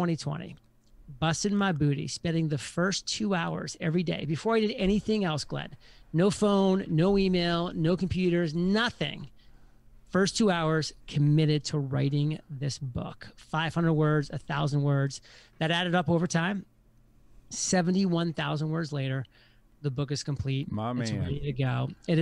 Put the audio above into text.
2020 busting my booty, spending the first two hours every day before I did anything else, Glenn. No phone, no email, no computers, nothing. First two hours committed to writing this book 500 words, 1,000 words. That added up over time. 71,000 words later, the book is complete. My it's man. ready to go. It